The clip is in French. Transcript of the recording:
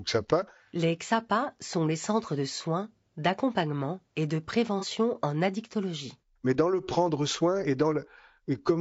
XAPA. Les XAPA sont les centres de soins, d'accompagnement et de prévention en addictologie. Mais dans le prendre soin et dans le, comment